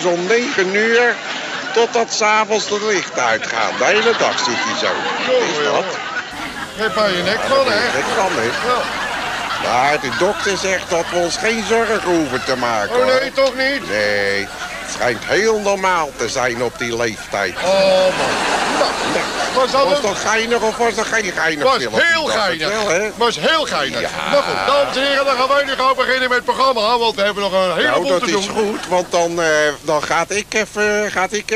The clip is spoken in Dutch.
om 9 uur totdat s'avonds het licht uitgaat. De hele dag zit hij zo. Is dat? Heb ben je nek van, hè? Dat kan niet. Maar de dokter zegt dat we ons geen zorgen hoeven te maken. Oh nee, toch niet? Nee, het schijnt heel normaal te zijn op die leeftijd. Oh man. Was dat was een... toch geinig of was dat geen geinig was Heel geinig. Wel, hè? was heel geinig. Ja. goed, dames en heren, dan gaan wij nu gaan beginnen met het programma. Want we hebben nog een heleboel nou, te doen. dat is goed, want dan, uh, dan gaat, ik even, ik